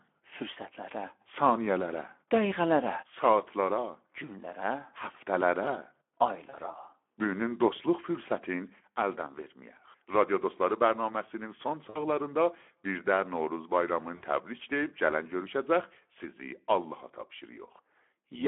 fürsətlərə, saniyələrə, dəqiqələrə, saatlara, günlərə, həftələrə, aylara. Bugünün dostluq fürsətin əldən verməyək. Radio Dostları bərnaməsinin son çağlarında bir də Noruz bayramını təbrik deyib gələn görüşəcək. Sizi Allaha tapşırıq. Ya,